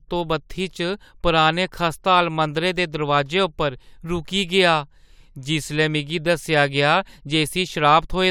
तत्तो-बत्थी च पुराने खस्ताहाल मंदरै दे दरोआजे उप्पर रुकी गेआ जिसलै मिगी दस्सेआ गेआ जे इस्सी शराप थ्होए